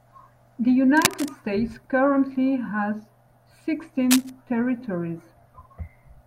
The United States currently has sixteen territories.